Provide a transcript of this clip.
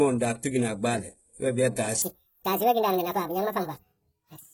ma daatu gina a ɓaale, we biyaa taasí. Taasí we gí ndaani ngi nafa, a biñaŋ ma fafaŋ.